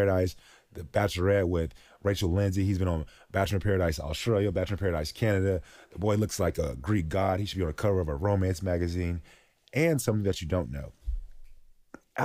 Paradise. The Bachelorette with Rachel Lindsay. He's been on Bachelor in Paradise Australia, Bachelor in Paradise Canada. The boy looks like a Greek god. He should be on the cover of a romance magazine. And something that you don't know.